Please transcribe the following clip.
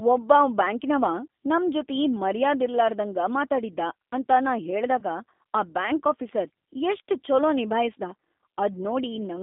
ಒಬ್ಬಾವ್‌ ಬ್ಯಾಂಕಿನವಾ ನಮ್ ಜೊತಿ ಮರ್ಯಾದಿರ್ಲಾರ್ದಂಗ ಮಾತಾಡಿದ್ದಾ ಅಂತ ನಾ ಹೇಳ್ದಾಗ ಆ ಬ್ಯಾಂಕ್‌ ಆಫೀಸರ್‌ ಎಷ್ಟ್‌ ಛೊಲೋ ನಿಭಾಯ್ಸಿದ ಅದ್‌ ನೋಡಿ